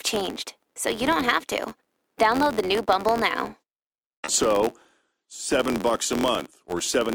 changed, so you don't have to. Download the new Bumble now. So, seven bucks a month or